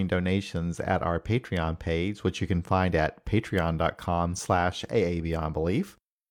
donations at our Patreon page, which you can find at patreon.com slash aabeyondbelief,